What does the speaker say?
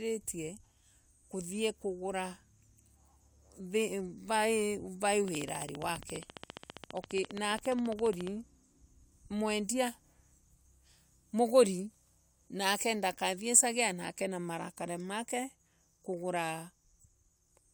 eriritie kuthii kugura vai wirari wake. Nake mwendia muguri nake ndakathiesaga na marakara make